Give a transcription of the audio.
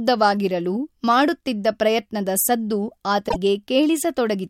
ನಿಶ್ಯಬ್ದವಾಗಿರಲು ಮಾಡುತ್ತಿದ್ದ ಪ್ರಯತ್ನದ ಸದ್ದು ಆತನಿಗೆ ಕೇಳಿಸತೊಡಗಿತು.